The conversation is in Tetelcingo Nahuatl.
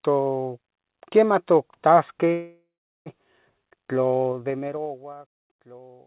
totahsqueh tlo demeroua